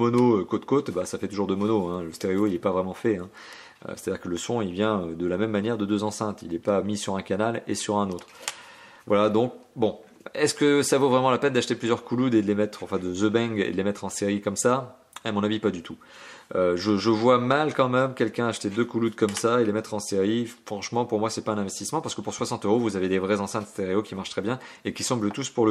mono côte côte, bah, ça fait toujours deux mono. Hein. Le stéréo, il n'est pas vraiment fait. Hein. Euh, c'est-à-dire que le son, il vient euh, de la même manière de deux enceintes. Il n'est pas mis sur un canal et sur un autre. Voilà, donc, bon. Est-ce que ça vaut vraiment la peine d'acheter plusieurs couloudes et de les mettre, enfin de The Bang, et de les mettre en série comme ça À mon avis, pas du tout. Euh, je, vois mal quand même quelqu'un acheter deux couloudes comme ça et les mettre en série. Franchement, pour moi, c'est pas un investissement parce que pour 60 euros, vous avez des vraies enceintes stéréo qui marchent très bien et qui semblent tous pour le